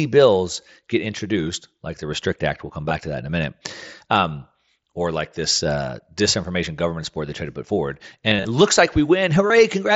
bills get introduced, like the Restrict Act, we'll come back to that in a minute. Um, or like this uh, disinformation Governance Board they try to put forward. And it looks like we win. Hooray,